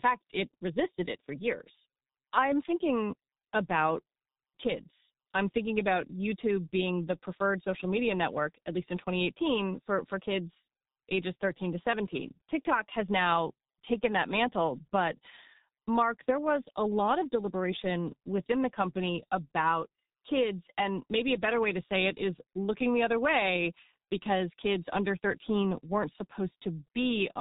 fact, it resisted it for years. I'm thinking about kids. I'm thinking about YouTube being the preferred social media network, at least in 2018, for, for kids ages 13 to 17. TikTok has now taken that mantle, but Mark, there was a lot of deliberation within the company about kids. And maybe a better way to say it is looking the other way because kids under 13 weren't supposed to be